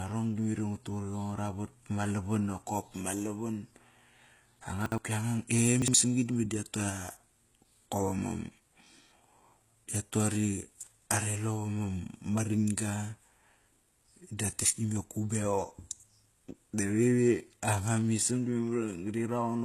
arong dirong ngari tak angravat vama lavan nakop ma lavan. Anga-qopki qopki, ekt ama ismgi me da ya tu a kop ama yatu ara elo vama ran-ga. Da rateski me kubeo. Anga ma isam memar iva ngari raun